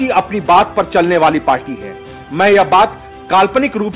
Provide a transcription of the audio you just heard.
अपनी बात पर चलने वाली पार्टी है मैं यह बात काल्पनिक रूप